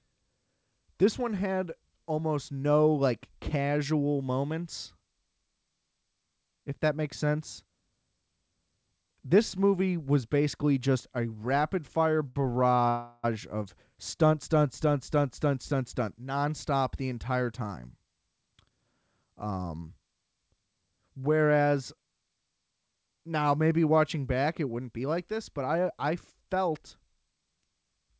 this one had almost no like casual moments. If that makes sense. This movie was basically just a rapid fire barrage of stunt, stunt, stunt, stunt, stunt, stunt, stunt, nonstop the entire time. Um, whereas now maybe watching back it wouldn't be like this, but I I felt